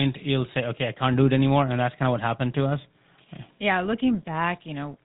point you'll say, okay, I can't do it anymore, and that's kind of what happened to us. Yeah, looking back, you know,